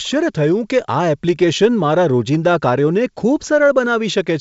આશ્ચર્ય થયું કે આ એપ્લિકેશન મારા રોજિંદા કાર્યોને ખૂબ સરળ બનાવી શકે